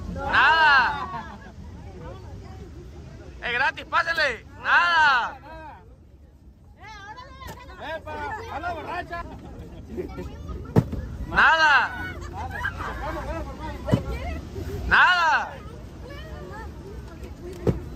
¡Epa! ¡A la borracha! ¡Nada! ¡Nada!